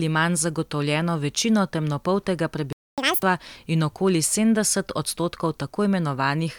ali manj zagotovljeno večino temnopoltega prebivalstva in okoli sedemdeset odstotkov tako imenovanih